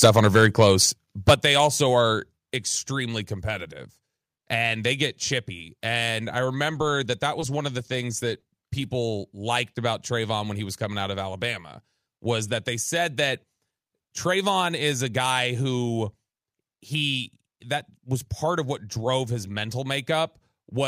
Stefon are very close, but they also are extremely competitive and they get chippy. And I remember that that was one of the things that people liked about Trevon when he was coming out of Alabama was that they said that Trevon is a guy who he that was part of what drove his mental makeup was